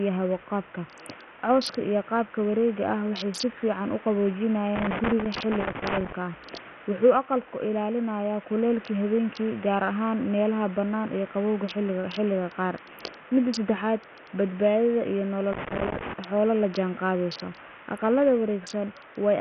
iyo hawada. Qadka cawska iyo kabka wareega waxay si fiican u qaboojiyaan guriga xilliga kuleylka. Wuxuu aqalka ka ilaalinayaa kuleylka xilliga habeenkii, gaar ahaan meelaha bannaan ee qabowga xilliga qaboobaha. Midda saddexaad: badbaadada iyo nolol la jaanqaadka. Aqalka wareega way